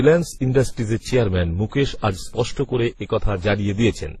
রিলায়েন্স ইণ্ডাস্ট্রিজের চেয়ারম্যান মুকেশ আজ স্পষ্ট করে এ কথা জানিয়ে দিয়েছেন